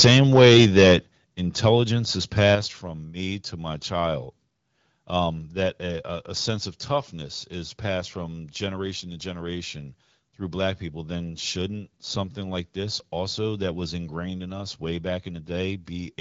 same way that intelligence is passed from me to my child, um, that a, a sense of toughness is passed from generation to generation through black people, then shouldn't something like this also that was ingrained in us way back in the day be